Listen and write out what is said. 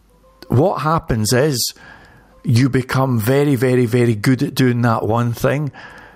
what happens is you become very, very, very good at doing that one thing,